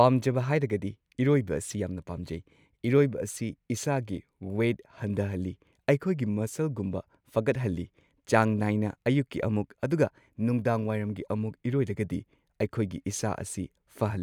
ꯄꯥꯝꯖꯕ ꯍꯥꯏꯔꯒꯗꯤ ꯏꯔꯣꯏꯕ ꯑꯁꯤ ꯌꯥꯝꯅ ꯄꯥꯝꯖꯩ꯫ ꯏꯔꯣꯏꯕ ꯑꯁꯤ ꯏꯁꯥꯒꯤ ꯋꯦꯠ ꯍꯟꯗꯍꯜꯂꯤ ꯑꯩꯈꯣꯢꯒꯤ ꯃꯁꯁꯜꯒꯨꯝꯕ ꯐꯒꯠꯍꯜꯂꯤ ꯆꯥꯡ ꯅꯥꯏꯅ ꯑꯌꯨꯛꯀꯤ ꯑꯃꯨꯛ ꯑꯗꯨꯒ ꯅꯨꯡꯗꯥꯡꯋꯥꯏꯔꯝꯒꯤ ꯑꯃꯨꯛ ꯏꯔꯣꯏꯔꯒꯗꯤ ꯑꯈꯣꯏꯒꯤ ꯏꯁꯥ ꯑꯁꯤ ꯐꯍꯜꯂꯤ꯫